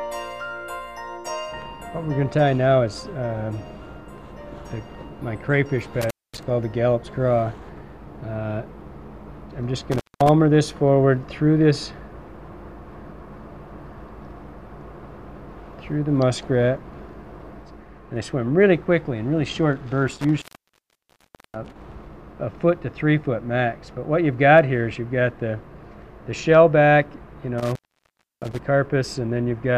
uh... What we're going to tie now is uh, the, my crayfish pattern, called the Galloup's Craw. I'm just going palmer this forward through this through the muskrat and they swim really quickly in really short bursts a foot to three foot max but what you've got here is you've got the the shell back you know carpus and then you've got